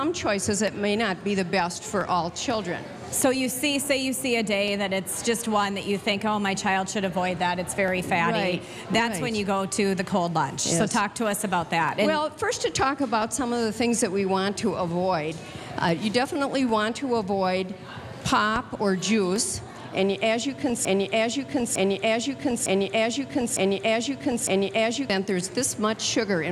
choices that may not be the best for all children. So you see, say you see a day that it's just one that you think, oh, my child should avoid that. It's very fatty. Right. That's right. when you go to the cold lunch. Yes. So talk to us about that. And well, first to talk about some of the things that we want to avoid. Uh, you definitely want to avoid pop or juice. And as you can represent there's this much sugar in